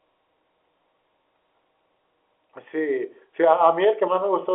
Sí, sí, a, a mí el que más me gustó